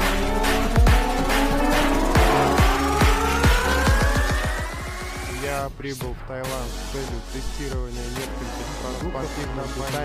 Я прибыл в Таиланд с целью тестирования нескольких спортивных ну,